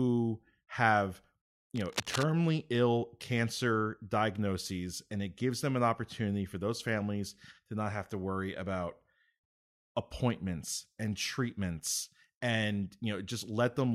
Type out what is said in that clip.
who have you know terminally ill cancer diagnoses and it gives them an opportunity for those families to not have to worry about appointments and treatments and you know just let them